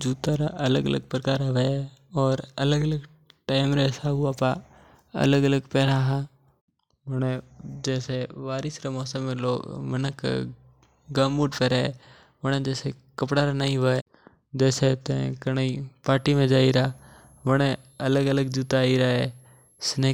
जूता रा अलग-अलग प्रकार हवे जेसे की ऑफिस जवा हरु अलग और दौड़वा जवा हरु अलग और वियाव मे जवा हरु अलग और पार्टियों मे जवा हरु अलग। अनी काई प्रकार रा जूता आवे और काई कम्पनिया रा आणे अलग-अलग प्रकार